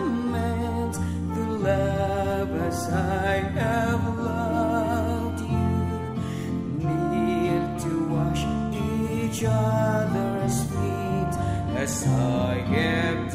to love as I have loved you. Kneel to wash each other. I am